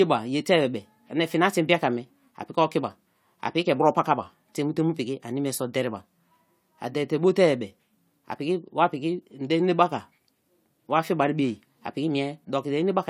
ba, ai ye te bi be, ani fina te mbraka me, a piki okiba piki ke bro pakaba te mu te mu ani so dereba, a derete bo te-e be, a piki, wa piki eneba-ka wa fi bari be-e a piki mie doki bai, enebaka